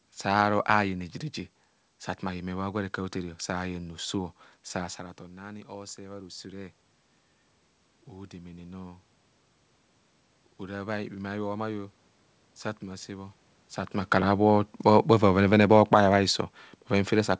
Saaro ayeng reje reje sa ayeme bhagwo a reka a hothere sa asa ratgon haani ose bharo so re odemene o. Ora bhimai ohoma, sa akuma sebho bhava bhovene bhokpai bhaiso, bhoven fere sa akura